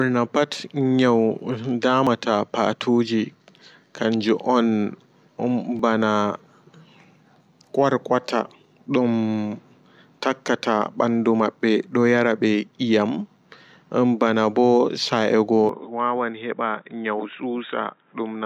Ɓurna pat nyau damata patuji kanju on ɓana qorqota ɗum takkata ɓandu maɓɓe ɗoyaraɓe eyam banaɓo sa'ego wawan heɓa nyau tsusa ɗum